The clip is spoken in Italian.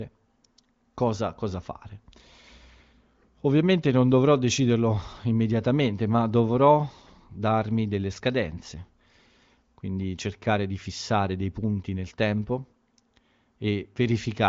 cosa, cosa fare. Ovviamente non dovrò deciderlo immediatamente, ma dovrò darmi delle scadenze, quindi cercare di fissare dei punti nel tempo e verificare